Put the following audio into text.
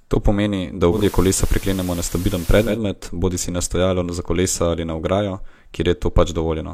To pomeni, da ogrodje kolesa priklenemo ob stabilen predmet, bodisi na stojalo za kolesa ali na ograjo, kjer je to pač dovoljeno.